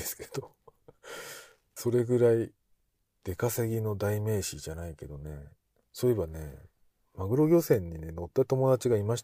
すけどそれぐらい出稼ぎの代名詞じゃないけどねそういえばねマグロ漁船にね乗った友達がいまし